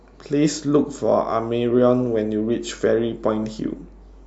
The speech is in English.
Please Look For Amarion when YOU REACH Fairy Point Hill